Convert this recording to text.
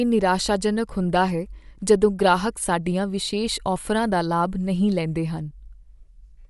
ਇਹ ਨਿਰਾਸ਼ਾਜਨਕ ਹੁੰਦਾ ਹੈ ਜਦੋਂ ਗ੍ਰਾਹਕ ਸਾਡੀਆਂ ਵਿਸ਼ੇਸ਼ ਔਫ਼ਰਾਂ ਦਾ ਲਾਭ ਨਹੀਂ ਲੈਂਦੇ ਹਨ।